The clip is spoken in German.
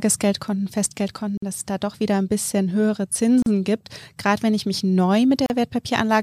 Tagesgeldkonten, Festgeldkonten, dass es da doch wieder ein bisschen höhere Zinsen gibt. Gerade wenn ich mich neu mit der Wertpapieranlage